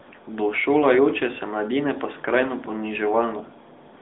Do šolajoče se mladine pa skrajno poniževalna.